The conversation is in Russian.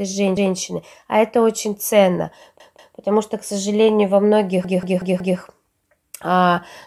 женщины. А это очень ценно, потому что, к сожалению, во многих а,